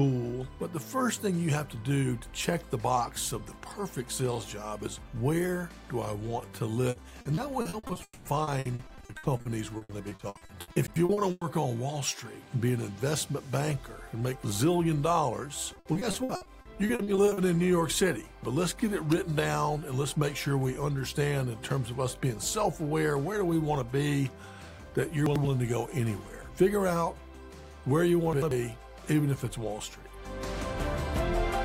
school, but the first thing you have to do to check the box of the perfect sales job is where do I want to live? And that will help us refine the companies we're going to be talking to. If you want to work on Wall Street and be an investment banker and make a zillion dollars, well, guess what? You're going to be living in New York City, but let's get it written down and let's make sure we understand, in terms of us being self aware, where do we want to be, that you're willing to go anywhere. Figure out where you want to be, even if it's Wall Street.